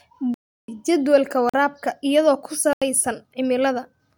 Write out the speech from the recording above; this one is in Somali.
jadwalka waraabka iyadoo ku saleysan cimilada.